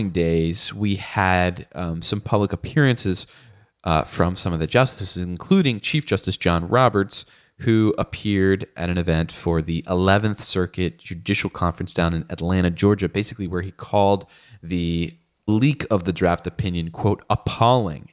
days, we had um, some public appearances uh, from some of the justices, including Chief Justice John Roberts, who appeared at an event for the 11th Circuit Judicial Conference down in Atlanta, Georgia, basically where he called the leak of the draft opinion, quote, appalling,